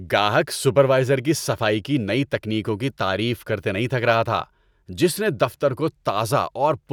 گاہک سپروائزر کی صفائی کی نئی تکنیکوں کی تعریف کرتے نہیں تھک رہا تھا جس نے دفتر کو تازہ اور